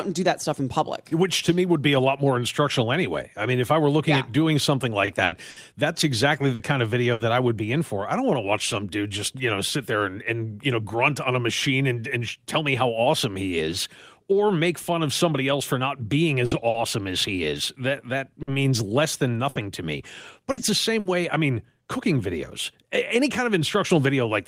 and do that stuff in public. Which to me would be a lot more instructional anyway. I mean, if I were looking yeah. at doing something like that, that's exactly the kind of video that I would be in for. I don't want to watch some dude just, you know, sit there and, and you know, grunt on a machine and, and tell me how awesome he is or make fun of somebody else for not being as awesome as he is. That that means less than nothing to me. But it's the same way, I mean, cooking videos, a- any kind of instructional video like